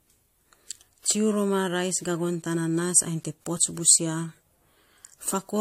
tsu rom a rais gagon ta na nas iny te pots bus ya fakor